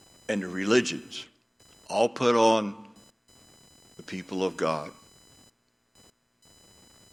and their religions, all put on the people of God.